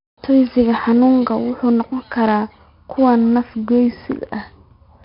Dhibaatooyinka xanuunkan waxay noqon karaan kuwo naf-gooyo ah.